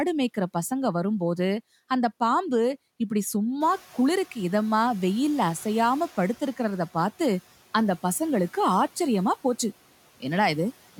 மேய்க்கிற பசங்க வரும்போது அந்த பாம்பு இப்படி சும்மா குளிருக்கு இதமா வெயில்ல அசையாம படுத்திருக்கிறத பார்த்து அந்த பசங்களுக்கு ஆச்சரியமா போச்சு என்னடா இது